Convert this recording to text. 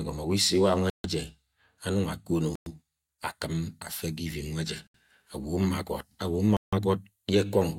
egomo wa ise wa nwe je anung akomo akɨ̃m afe ga ivim nwe je awob mo agot awob mo agot awob mo agot ye kong